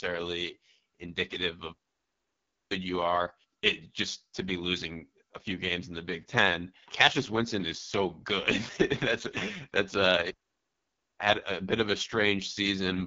necessarily indicative of good you are. It just to be losing a few games in the Big Ten. Cassius Winston is so good. that's that's uh had a bit of a strange season,